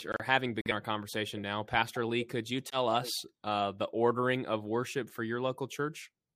or having begun our conversation now, Pastor Lee, could you tell us uh, the ordering of worship for your local church?